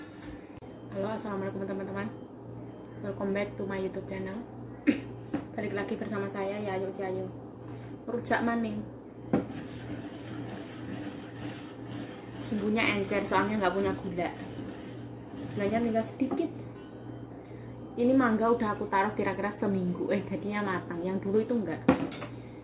Halo, assalamualaikum teman-teman. Welcome back to my YouTube channel. Balik lagi bersama saya ya Ayu Cayu. Rujak maning. Bumbunya encer soalnya nggak punya gula. Gulanya tinggal sedikit. Ini mangga udah aku taruh kira-kira seminggu. Eh, jadinya matang. Yang dulu itu enggak.